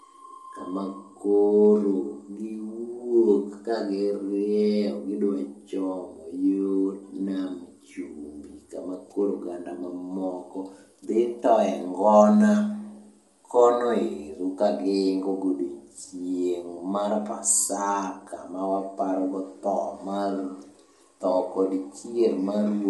kama koro giwuok kagirieyo gichomo yo nam chumbi kama koro oganda mamoko dhi thoye ngon kono ero kagiiko godiochieng' mar pasaka ma waparogo tho kod chier mar